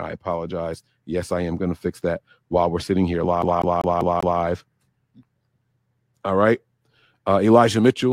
I apologize. Yes, I am going to fix that while we're sitting here live. All right. Uh, Elijah Mitchell